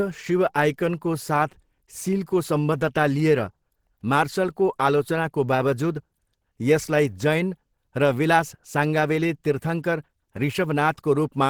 शिव आइकनको साथ सिलको सम्बद्धता लिएर मार्सलको आलोचनाको बाबजुद, यसलाई जैन र विलास साङ्गावेले तीर्थङ्कर ऋषभनाथको रूपमा